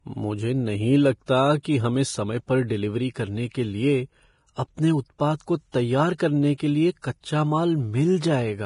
मुझे नहीं लगता कि हमें समय पर डिलीवरी करने के लिए अपने उत्पाद को तैयार करने के लिए कच्चा माल मिल जाएगा।